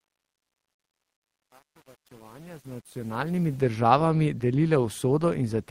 so te institucije v času varčevanja z nacionalnimi državami delile usodo in